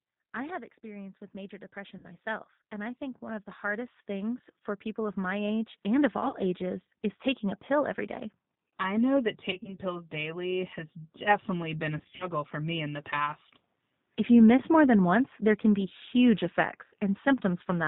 I have experience with major depression myself, and I think one of the hardest things for people of my age and of all ages is taking a pill every day. I know that taking pills daily has definitely been a struggle for me in the past. If you miss more than once, there can be huge effects and symptoms from that